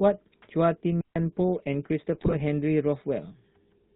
Puat Chua Thian Poh and Christopher Henry Rothwell